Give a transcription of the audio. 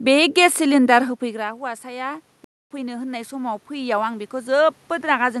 बे gas cylinder होफैग्रा हौवासाया फैनो होन्नाय समाव फैयैआव आं बिखौ जोबोद रागा जोंदोंमोन।